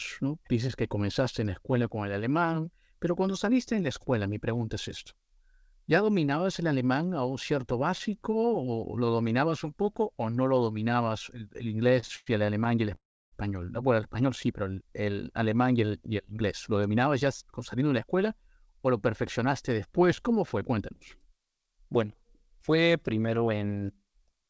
¿no? Dices que comenzaste en la escuela con el alemán, pero cuando saliste en la escuela, mi pregunta es esto. ¿Ya dominabas el alemán a un cierto básico o lo dominabas un poco o no lo dominabas el, inglés y el alemán y el español? Bueno, el español sí, pero el, alemán y el, inglés. ¿Lo dominabas ya saliendo de la escuela o lo perfeccionaste después? ¿Cómo fue? Cuéntanos. Bueno, fue primero en,